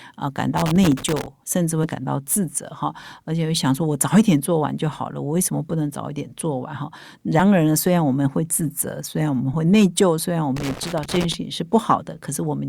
啊感到内疚，甚至会感到自责哈，而且会想说，我早一点做完就好了，我为什么不能早一点做完哈？然而呢，虽然我们会自责，虽然我们会内疚，虽然我们也知道这件事情是不好的，可是我们